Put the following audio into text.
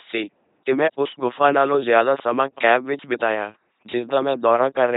ਸੀ ਕਿ ਮੈਂ ਉਸ ਗੁਫ਼ਾ ਨਾਲੋਂ ਜ਼ਿਆਦਾ ਸਮਾਂ ਕੈਬ ਵਿੱਚ ਬਿਤਾਇਆ ਜਿਸਦਾ ਮੈਂ ਦੌਰਾ ਕਰ